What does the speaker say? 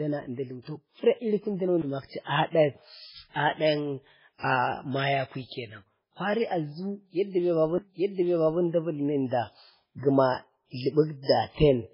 kadana iri kəndəno əmda jləmak chi adan ah maya kwai kenan. kwari aʒu yadda babu əmda va jləmenda, gəma jləbək daten.